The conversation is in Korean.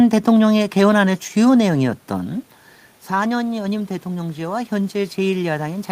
대통령의 개헌안의 주요 내용이었던 4년 연임 대통령제와 현재 제1야당인 자유한국당이